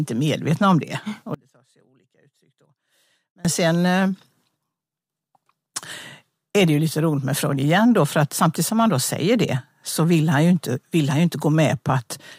inte är medvetna om det. Och Men sen eh, är det ju lite roligt med Freud igen då, för att samtidigt som han då säger det så vill han ju inte, vill han ju inte gå med på att